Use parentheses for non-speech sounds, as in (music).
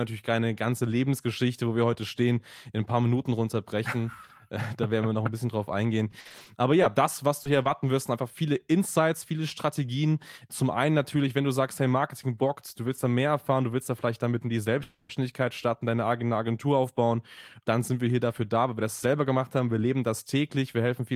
natürlich keine ganze Lebensgeschichte, wo wir heute stehen, in ein paar Minuten runterbrechen. (laughs) (laughs) da werden wir noch ein bisschen drauf eingehen. Aber ja, das, was du hier erwarten wirst, sind einfach viele Insights, viele Strategien. Zum einen natürlich, wenn du sagst, hey, Marketing bockt, du willst da mehr erfahren, du willst da vielleicht damit in die Selbstständigkeit starten, deine eigene Agentur aufbauen, dann sind wir hier dafür da, weil wir das selber gemacht haben. Wir leben das täglich. Wir helfen vielen